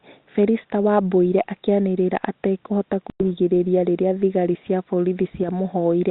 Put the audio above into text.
Felister Wabwire akĩanĩrĩra atekũhota kwĩgirĩrĩria rĩrĩa thigari cia borithi ciamũhoire